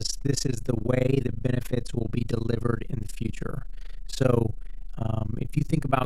this is the way the benefits will be delivered in the future. So, um, if you think about